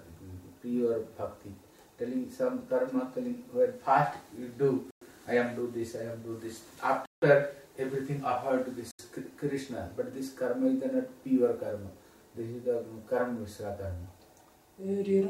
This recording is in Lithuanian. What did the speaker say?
pure bhakti telling some karma telling when fast you do I am do this I am do this after everything offered to this Krishna but this karma is not pure karma Nu, karmų visratarmų. Ir